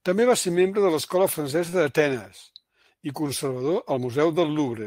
També va ser membre de l'Escola francesa d'Atenes i conservador al museu del Louvre.